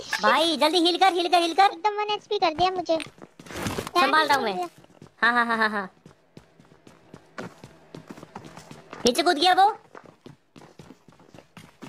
भाई जल्दी हिल कर हिल कर हिल कर एकदम 1 एचपी कर दिया मुझे संभाल रहा हूं मैं हां हां हां हां नीचे कूद गया वो